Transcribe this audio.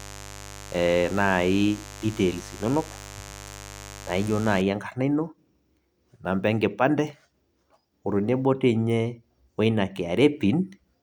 eee naaji details inonok naaijio naaji enkarna ino inamba enkipande otenebo doi ninye weina KRA pin